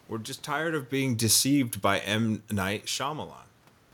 we're just tired of being deceived by M Night Shyamalan.